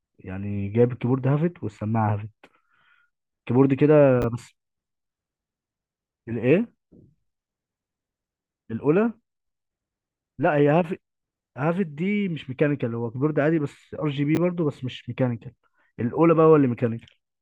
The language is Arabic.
يعني جايب الكيبورد هافت والسماعة هافت كيبورد كده بس الايه الأولى لا هي هافت هافت دي مش ميكانيكال هو كيبورد عادي بس ار جي بي برضه بس مش ميكانيكال الاولى بقى هو اللي ميكانيكال